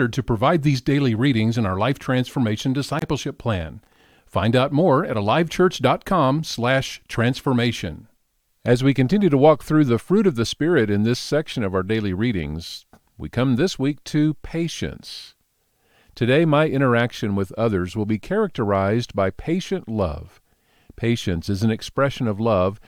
to provide these daily readings in our Life Transformation Discipleship Plan. Find out more at alivechurch.com/transformation. As we continue to walk through the fruit of the Spirit in this section of our daily readings, we come this week to patience. Today my interaction with others will be characterized by patient love. Patience is an expression of love,